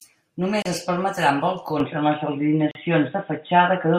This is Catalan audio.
Només es permetran balcons en les alineacions de fatxada que